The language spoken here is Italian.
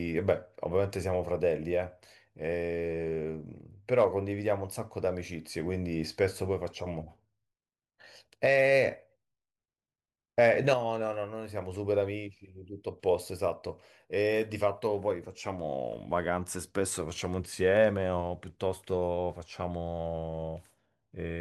e beh, ovviamente siamo fratelli, eh. Eh, però condividiamo un sacco d'amicizie, quindi spesso poi facciamo... Eh, eh, no, no, no, noi siamo super amici, tutto a posto, esatto. E di fatto poi facciamo vacanze spesso, facciamo insieme o piuttosto facciamo,